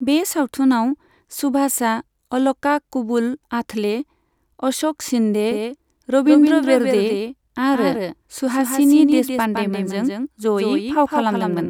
बे सावथुनाव सुभाषआ अलका कुबल आठले, अश'क शिन्दे, रवीन्द्र बेर्डे आरो सुहासिनी देशपान्डेमोनजों ज'यै फाव खालामदोंमोन।